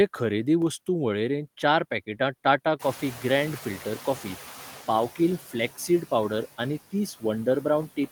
खरेदी वस्तू वळेरेंत चार पॅकेटां Tata coffee grand filter coffee, पाव किल फ्लेक्स सीड पावडर आनी तीस वंडर ब्रावन टेपी